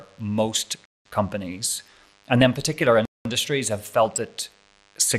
most companies. And then particular industries have felt it